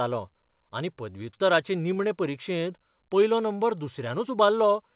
येतालों, आनी पदव्युत्तराचे निमणे परिक्षेंत पयलो नंबर दुसऱ्यानच उबाल्लो